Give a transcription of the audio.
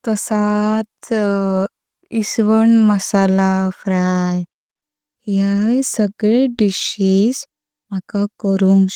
तसाच विस्वन मसाला फ्राय हे सगले डिशेस माका करुंक